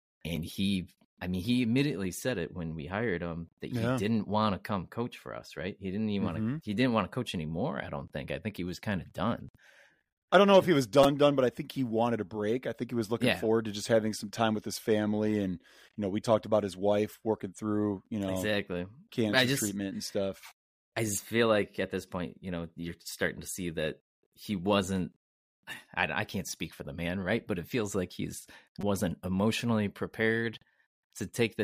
and he I mean, he immediately said it when we hired him that yeah. he didn't want to come coach for us, right? He didn't even mm-hmm. want to. He didn't want to coach anymore. I don't think. I think he was kind of done. I don't know if he was done done, but I think he wanted a break. I think he was looking yeah. forward to just having some time with his family, and you know, we talked about his wife working through, you know, exactly cancer just, treatment and stuff. I just feel like at this point, you know, you're starting to see that he wasn't I, I, can't speak for the man, right? But it feels like he's wasn't emotionally prepared to take